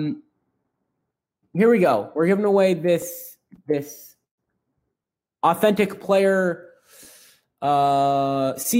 here we go. We're giving away this this authentic player uh senior